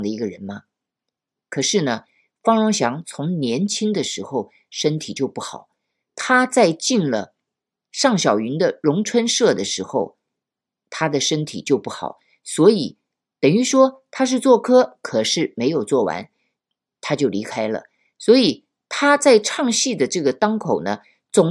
的一个人吗？可是呢，方荣祥从年轻的时候身体就不好，他在进了尚小云的荣春社的时候，他的身体就不好，所以等于说他是做科，可是没有做完，他就离开了。所以他在唱戏的这个当口呢，总